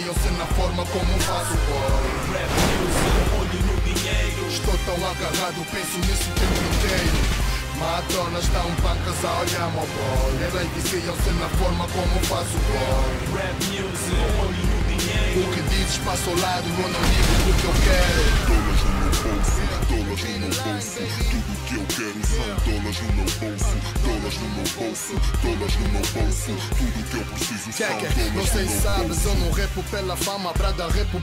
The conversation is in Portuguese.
viciam-se na forma como faço boy Rap music, olho no dinheiro Estou tão agarrado, penso nisso o tempo inteiro Madonas tão pancas a olhar meu boy Elas viciam-se na forma como faço boy Rap music, olho no o que dizes, passa ao lado, eu não digo o que eu quero. Dólares no meu bolso, dólares no meu bolso. Tudo o que eu quero são dólares no meu bolso, dólares no meu bolso, dólares no meu bolso. Tudo o que eu preciso são dólares no meu bolso. Não sei se sabes, eu não repo pela fama, brada repo